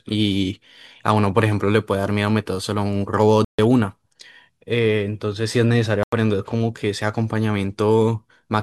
Y a uno, por ejemplo, le puede dar miedo meter solo a un robot de una. Eh, entonces sí es necesario aprender como que ese acompañamiento